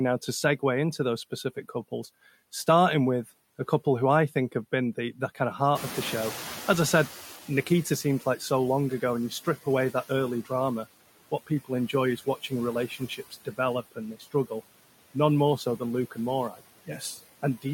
now to segue into those specific couples, starting with a couple who I think have been the, the kind of heart of the show. As I said, Nikita seems like so long ago, and you strip away that early drama. What people enjoy is watching relationships develop and they struggle, none more so than Luke and Morag. Yes. And do you